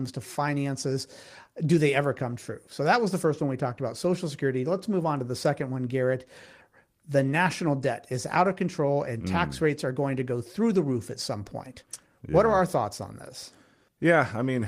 to finances. Do they ever come true? So that was the first one we talked about, Social Security. Let's move on to the second one, Garrett the national debt is out of control and tax mm. rates are going to go through the roof at some point. What are our thoughts on this? Yeah, I mean,